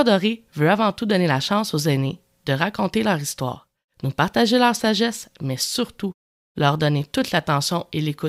dorée veut avant tout donner la chance aux aînés de raconter leur histoire nous partager leur sagesse, mais surtout leur donner toute l'attention et l'écoute